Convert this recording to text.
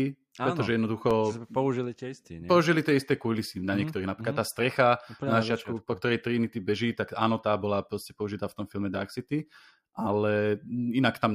Áno, pretože jednoducho... Použili tie isté. Nie? Použili tie isté kulisy na mhm. niektorých. Mm, Napríklad mhm. tá strecha, Úplne na šiačku, po ktorej Trinity beží, tak áno, tá bola použitá v tom filme Dark City, ale inak tam